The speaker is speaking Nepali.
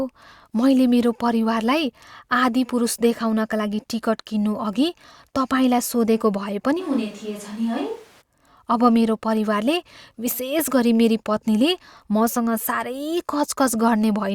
मैले मेरो परिवारलाई "आदिपुरुष" देखाउनका लागि टिकट किन्नुअघि तपाईँलाई सोधेको भए पनि हुने थिएछ नि है? अब मेरो परिवारले, विशेषगरी मेरी पत्नीले, मसँग साह्रै कचकच गर्ने भइन्।